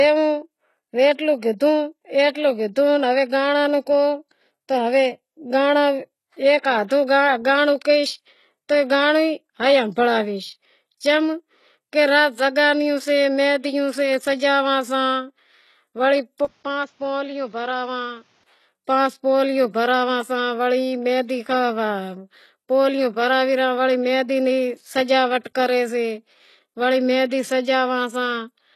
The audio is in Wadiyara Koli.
پانس پہلیوں بھراواساں وڑی میندیوں نی سجاوٹ کرے سے